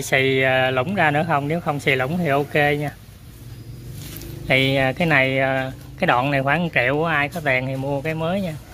xì lũng ra nữa không nếu không xì lũng thì ok nha thì cái này cái đoạn này khoảng triệu ai có tiền thì mua cái mới nha